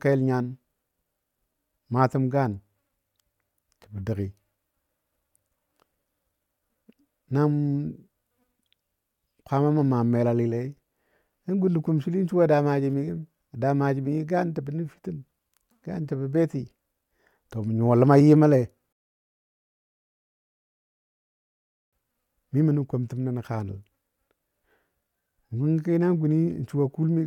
kel nyan, maatəm gan təbə dəgi nam, kwama mə maam melalilei nan gun nə kumsili su daa maaji mi gəm. A daa maaji mi gaan təbə nəfitəm, gaan təbə beti. To mə nyuwa ləma yɨmɔle mi mə nə komtəm nənɔ kaa nəl, kənki nan guni n suwa kuul mi